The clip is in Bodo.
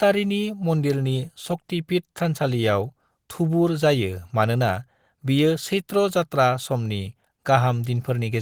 तारातारिणी मन्दिरनि शक्ति पीठ थानसालियाव थुबुर जायो मानोना बियो चैत्र यात्रा समनि गाहाम दिनफोरनि